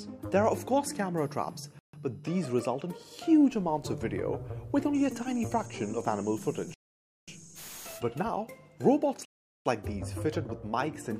There are of course camera traps, but these result in huge amounts of video with only a tiny fraction of animal footage. But now, robots like these fitted with mics and